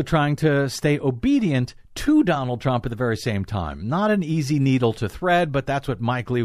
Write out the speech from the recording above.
trying to stay obedient to Donald Trump at the very same time. Not an easy needle to thread, but that's what Mike Lee